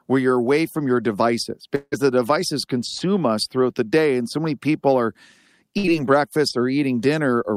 where you're away from your devices because the devices consume us throughout the day. And so many people are eating breakfast or eating dinner or